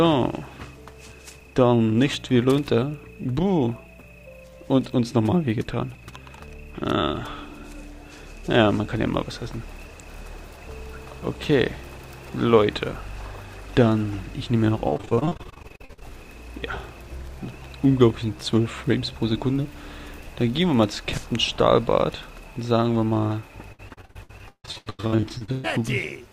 So. Dann nicht wie runter. Buh. Und uns nochmal wehgetan. Ah. Ja, man kann ja mal was essen. Okay. Leute. Dann, ich nehme ja noch auf, war ja, unglaublichen 12 Frames pro Sekunde. Dann gehen wir mal zu Captain Stahlbart und sagen wir mal, dass wir bereit sind zu einer Patty!